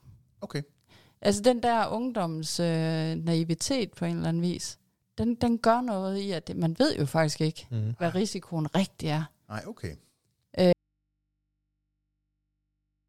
Okay. Altså den der ungdommens øh, naivitet på en eller anden vis, den, den gør noget i, at det, man ved jo faktisk ikke, mm. hvad risikoen rigtig er. Nej, okay.